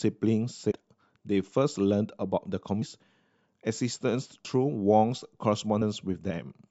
siblings said they first learned about the committee's existence through Wong's correspondence with them